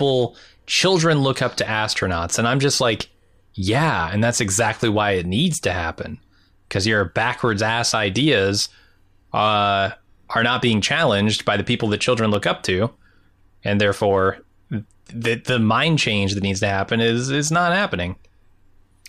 People children look up to astronauts and I'm just like yeah, and that's exactly why it needs to happen because your backwards ass ideas uh, are not being challenged by the people that children look up to and therefore the the mind change that needs to happen is is not happening.